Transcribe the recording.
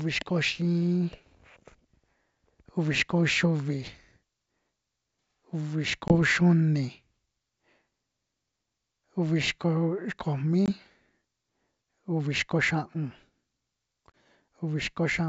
uvi xiko uxi iin, uvi xiko ixi uvi, uvi xiko uxiuni, uvi xiko uxi komi, uvi xiko xia'un, uvi xiko xia'un